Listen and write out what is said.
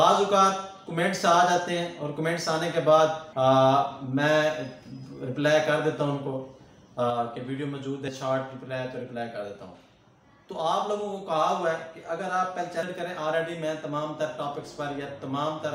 बाज़ात comments आ जाते हैं और कमेंट्स आने के बाद आ, मैं रिप्लाई कर देता हूँ उनको कि वीडियो मौजूद है या शॉर्ट रिप्लाई है तो रिप्लाई कर देता हूँ तो आप लोगों को कहा हुआ है कि अगर आप पहले चैनल विजिट करें ऑलरेडी मैं तमाम तरह टॉपिक्स पर या तमाम तरह